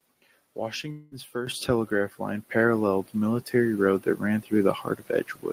Washington's first telegraph line paralleled Military Road that ran through the heart of Edgewood.